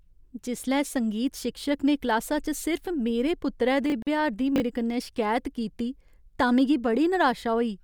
जिसलै संगीत शिक्षक ने क्लासा च सिर्फ मेरे पुत्तरै दे ब्यहार दी मेरे कन्नै शिकायत कीती तां मिगी बड़ी निराशा होई।